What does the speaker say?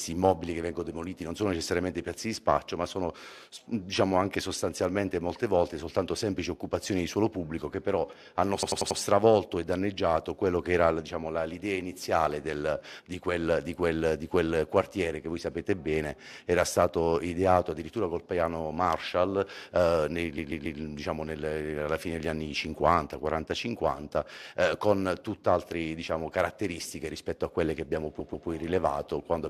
immobili che vengono demoliti, non sono necessariamente piazzi di spaccio, ma sono diciamo anche sostanzialmente molte volte soltanto semplici occupazioni di suolo pubblico che però hanno stravolto e danneggiato quello che era diciamo, l'idea iniziale del, di, quel, di, quel, di quel quartiere che voi sapete bene era stato ideato addirittura col piano Marshall eh, nel, diciamo, nel, alla fine degli anni 50, 40-50, eh, con tutt'altre diciamo, caratteristiche rispetto a quelle che abbiamo poi rilevato quando